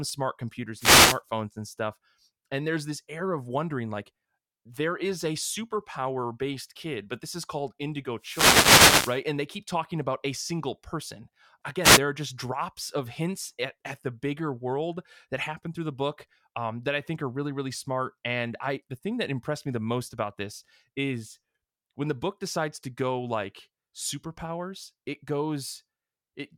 smart computers and smartphones and stuff and there's this air of wondering like, there is a superpower based kid, but this is called Indigo Children, right? And they keep talking about a single person. Again, there are just drops of hints at, at the bigger world that happen through the book um, that I think are really, really smart. And I, the thing that impressed me the most about this is when the book decides to go like superpowers, it goes it